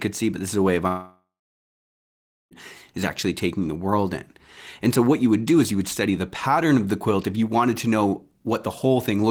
could see, but this is a way of is actually taking the world in. And so what you would do is you would study the pattern of the quilt if you wanted to know what the whole thing